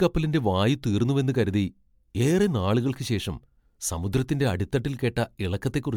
മുങ്ങിക്കപ്പലിന്റെ വായു തീർന്നുവെന്ന് കരുതി ഏറെ നാളുകൾക്കു ശേഷം സമുദ്രത്തിന്റെ അടിത്തട്ടിൽ കേട്ട ഇളക്കത്തെക്കുറിച്ച്